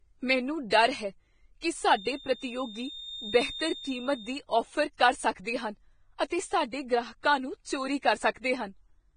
ਮੈਨੂੰ ਡਰ ਹੈ ਕੀ ਸਾਡੇ ਪ੍ਰਤੀਯੋਗੀ ਬਿਹਤਰ ਕੀਮਤ ਦੀ ਔਫ਼ਰ ਕਰ ਸਕਦੇ ਹਨ ਅਤੇ ਸਾਡੇ ਗ੍ਰਾਹਕਾਂ ਨੂੰ ਚੋਰੀ ਕਰ ਸਕਦੇ ਹਨ।